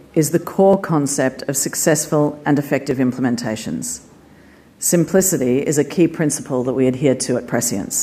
is the core concept of successful and effective implementations. Simplicity is a key principle that we adhere to at Prescience.